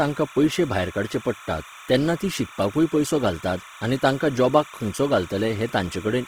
तांकां पयशे भायर काडचे पडटात, तेन्ना तीं शिकपाकूय पयसो घालतात आनी आतां जॉबाक खंयचो घालतले हो तांचे कडेन